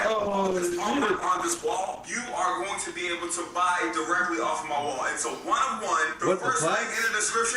have oh, all this artwork on this wall, you are going to be able to buy directly off of my wall. It's a one of one The what first the link in the description,